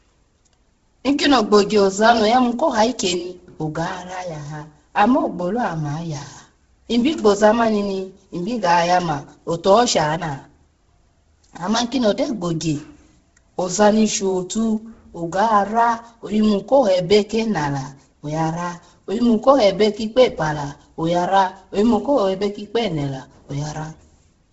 kini ogbo gya oza ni oya yimu koha ikyeni, ogara yaha, amo gbolo ova ma ya ny bigbo zamani ni nybi gaya ma otuho sha na, ama kini ogyo gbogya ozani shotu oga ra iyimu ko hebe kenata oyara, oyimu ko hebe kikpo epela oga ra, oyimu ko hebe kikpo ehela ara,